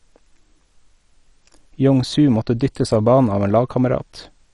Yong-su måtte dyttes av banen av en lagkamerat.